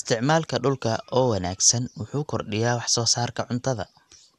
Isticmaalka dhulka oo wanaagsan wuxuu kordhiyaa wax soo saarka cuntada.